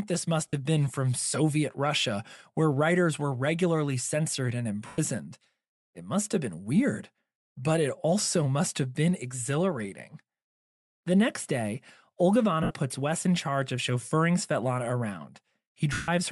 this must have been from Soviet Russia, where writers were regularly censored and imprisoned. It must have been weird, but it also must have been exhilarating. The next day, Olgivanna puts Wes in charge of chauffeuring Svetlana around. He drives